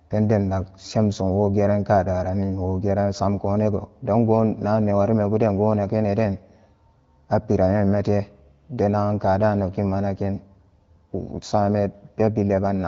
penden nak shemsum inwo geran kadananni inwo geran samkunego don go nanewari mebuden gonagan neden apira nyammate de nagan kada nogin ma nagen saman bebi leban